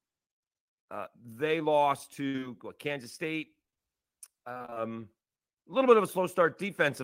Uh, they lost to what, Kansas State. Um, a little bit of a slow start defensively,